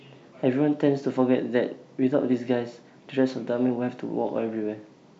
everyone tends to forget that without these guys the rest of the army would have to walk everywhere